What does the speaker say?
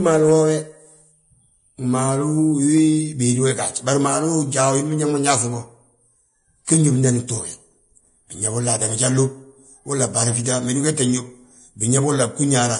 maalu woo we, maalu wii béedi we gaaj, bari maalu ujaa wo, wi ma biñaŋ ma nyaaŧi bo ge ñób ndaani towe. Biyaa golla adama jalo, wolla barafita, me we wee tta ñób, binyaa wolla Gúñaara;